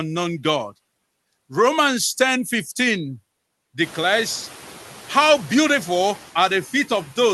unknown God Romans 10 15 declares, How beautiful are the feet of those